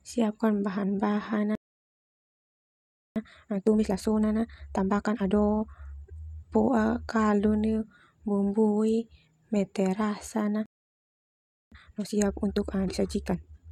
Siapkan bahan bahan na, tumis lasona, tambahkan ado, poa kaldu neu, bumbui, mete rasa na ma siap untuk disajikan.